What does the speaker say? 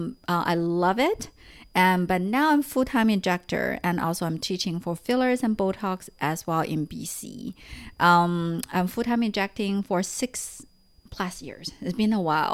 uh, I love it. And um, but now I'm full time injector, and also I'm teaching for fillers and Botox as well in BC. Um, I'm full time injecting for six plus years. It's been a while,